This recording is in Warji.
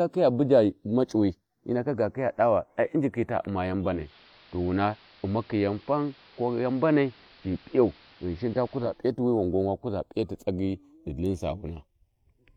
buja mac'iwi hi ndaka khiya dava ai injikhi ta uma yan mbanai to wuna umakhi fan ko ya lubanai ai p’iyau ghinshin ta kuza p’iyatuwi wan gwan wakuza p’iyati tsagyi i ithin sawuna